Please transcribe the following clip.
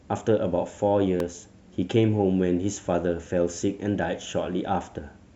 after about four years he came home when his father fell sick and died shortly after